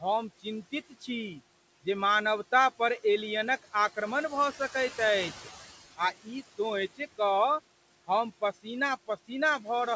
हम चिन्तित छी जे मानवता पर एलियनक आक्रमण भऽ सकैत अछि आ ई सोचि कऽ हम पसीना पसीना भऽ